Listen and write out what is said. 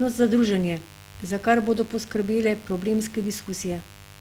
za druženje, za kar bodo poskrbele problemske diskusije.